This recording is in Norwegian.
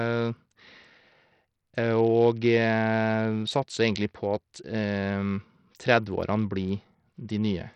Og satser egentlig på at trettiårene blir de nye